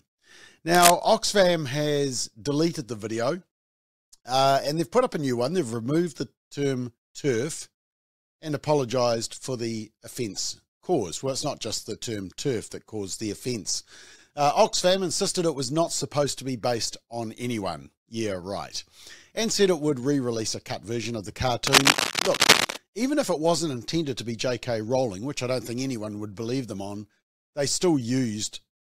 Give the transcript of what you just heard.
Now, Oxfam has deleted the video uh, and they've put up a new one. They've removed the term TERF and apologized for the offense caused. Well, it's not just the term TERF that caused the offense. Uh, Oxfam insisted it was not supposed to be based on anyone. Yeah, right. And said it would re release a cut version of the cartoon. Look, even if it wasn't intended to be J.K. Rowling, which I don't think anyone would believe them on, they still used